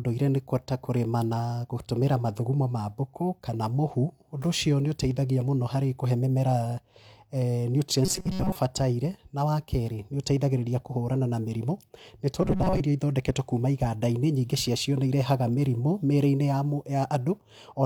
ũndũire, nĩ ta kũrĩma na, gũtũmĩra mathugumo ma mbũku, kana mũhu. Ũndũ ũcio nĩ ũteithagia mũno harĩ kũhe mĩmera nutrients iria ũbataire, na wa keri, nĩ ĩteithagiriria kũhũrana na mĩrimũ, nĩ tondũ ndawa iria ithondeketwo kuuma iganda-inĩ, nyingĩ cia cio nĩ irehaga mĩrimũ, mĩrĩ-inĩ ya mũndũ, ya andũ,